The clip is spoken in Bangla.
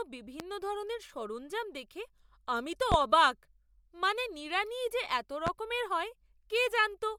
বিভিন্ন ধরনের সরঞ্জাম দেখে আমি তো অবাক! মানে, নিড়ানিই যে এত রকমের হয় কে জানতো?